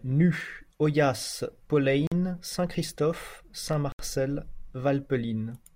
Nus, Oyace, Pollein, Saint-Christophe, Saint-Marcel, Valpelline.